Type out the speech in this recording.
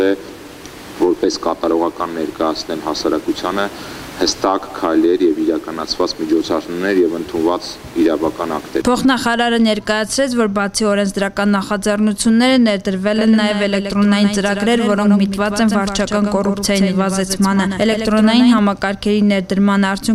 է որպես կատարողական ներկայացնել հասարակությանը հստակ քայլեր եւ իրականացված միջոցառումներ եւ ընդունված իրավական ակտեր։ Փոխնախարարը ներկայացրեց, որ բացի օրենսդրական նախաձեռնությունները ներդրվել են նաեւ էլեկտրոնային ծրագրեր, որոնք միտված են վարչական կոռուպցիայի նվազեցմանը։ Էլեկտրոնային համակարգերի ներդրման արդյունքում